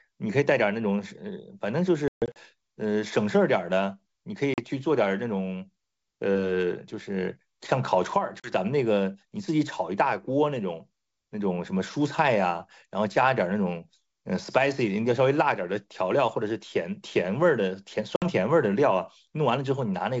你可以带点儿那种，呃，反正就是呃省事儿点儿的，你可以去做点儿那种。呃，就是像烤串儿，就咱们那个你自己炒一大锅那种那种什么蔬菜呀、然后加一点儿那种嗯 spicy，你要稍微辣点儿的调料，或者是甜甜味儿的甜酸甜味儿的料啊，弄完了之后，你拿那